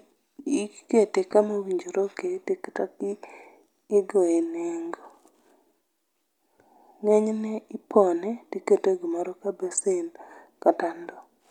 ikete kama owinjore okete kata igoye nengo. Ngenyne ipone tikete e gimoro kaka besen kata ndoo